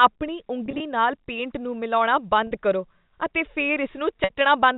ਆਪਣੀ ਉਂਗਲੀ ਨਾਲ ਪੇਂਟ ਨੂੰ ਮਿਲਾਉਣਾ ਬੰਦ ਕਰੋ ਅਤੇ ਫਿਰ ਇਸ ਨੂੰ ਚੱਟਣਾ ਬੰਦ